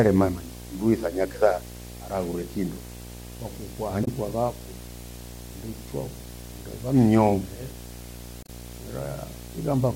helemamanya kumndu ithanya kilaa haloghore kindo. kwaku- kwa hanji kwavaa ku- kundechwa kundevamnyonge miraa ighamba